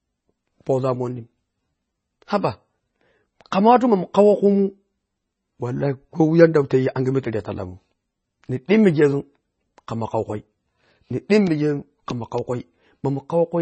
pozun amonni haba kamma watu kammun kaukumun wallahi ko yadda who tayi anye miya whe tari ya tallamun ni ɗi mmigezun kamma kau kui ni dimmigezun kamma kaukai ɓamma kaukui